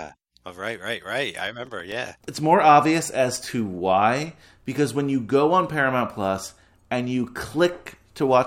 Oh, right, right, right. I remember, yeah. It's more obvious as to why, because when you go on Paramount Plus and you click to watch